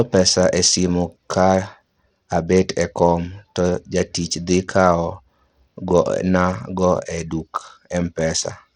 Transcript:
pesa e simu ka abet e kom, to jatich dhi kao na go e duk m-pesa